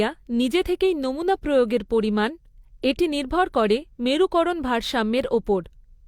নিজে থেকেই নমুনা প্রয়োগের পরিমাণ, এটি নির্ভর করে মেরুকরণ ভারসাম্যের ওপর।